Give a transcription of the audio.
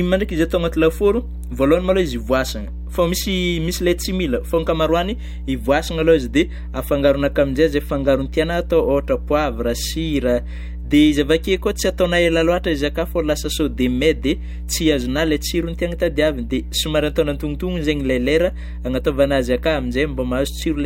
ndraiky izy atao agnaty lafaoro. Vôalohany ma lô izy voasina, fô misy, misy ilay tsy mila fô ankamaroagny i voasina aloha izy dia afangaronakà amin'izey zey fangaro tianao atao ôhatra: poavra, sira dia izy avy akeo koa tsy atao ela loatra izy akao fa lasa sôde may dia tsy azonao ilay tena tsirony tena tadiavina, dia somary atao antonontony zey ilay lera anataovana azy akà amin'izay mbô mahazo tsiro